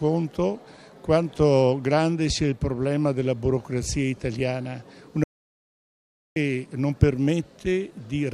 conto quanto grande sia il problema della burocrazia italiana, una che non permette di